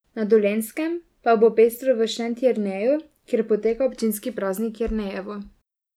Na Dolenjskem pa bo pestro v Šentjerneju, kjer poteka občinski praznik Jernejevo.